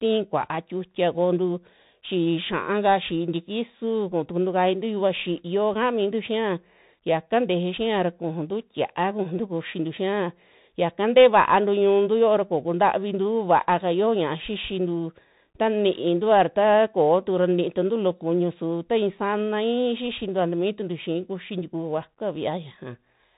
kuaa tiutia ko'ontu, xii'i xia'aka, xii'i tikisu kuu tukuntu kayantu yuva xiiyo kaa mintu xia, yaka teje xia ra kujuntu tia'a, kujuntu kuxintu xia yaka ntee vaantu ñu'untu yoo ra koo kuntavintu vaaka yo'o ñaa xixintu, ta nininua ra taa kootu ra ninitantu loo kuñu su ta i'i sanai xixintua tami tuntu xii kuxi tiiku kuakuaia ñiaja.